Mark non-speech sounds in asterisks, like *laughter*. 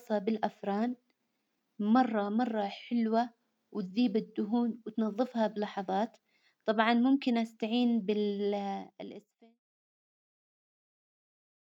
بالأفران مرة مرة حلوة وتذيب الدهون وتنظفها بلحظات، طبعا ممكن أستعين بال- الإسفنج *hesitation* كمان